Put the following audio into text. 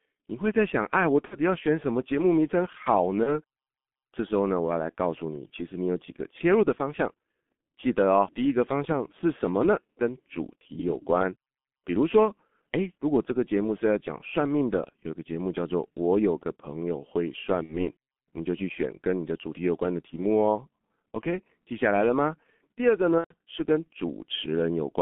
你会在想，哎，我到底要选什么节目名称好呢？这时候呢，我要来告诉你，其实你有几个切入的方向。记得哦，第一个方向是什么呢？跟主题有关。比如说，哎，如果这个节目是要讲算命的，有一个节目叫做《我有个朋友会算命》，你就去选跟你的主题有关的题目哦。OK，记下来了吗？第二个呢是跟主持人有